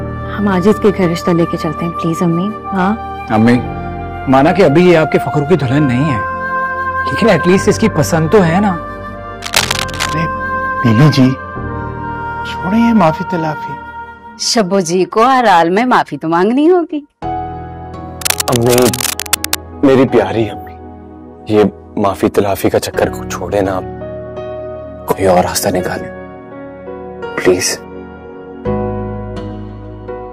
हम आज इसके घर रिश्ता लेके चलते हैं प्लीज अम्मी हाँ अम्मी माना कि अभी ये आपके फखरू की दुल्हन नहीं है लेकिन एटलीस्ट इसकी पसंद तो है ना अरे पीली जी छोड़िए माफी तलाफी शब्बो जी को हर हाल में माफी तो मांगनी होगी अम्मी मेरी प्यारी अम्मी ये माफी तलाफी का चक्कर को छोड़े ना आप कोई और रास्ता निकाले प्लीज